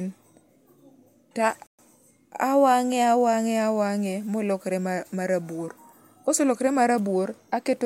to awang'e awang'e awang'e molokre ma rabuor. Koselokre marabuor, aketo